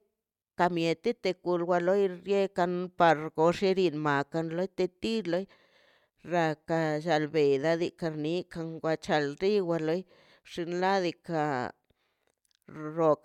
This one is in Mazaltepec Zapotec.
ka miete loto war loi par goxelin maka teti rraka llalveda tikan mintan wachalti wa loi xinladika roka